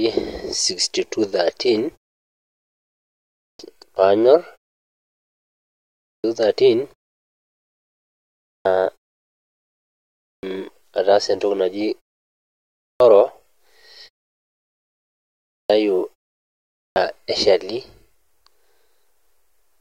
sixty two thirteen panyorr two thirteen naa ataasa entoki naji [csmkohoro aitayu eshali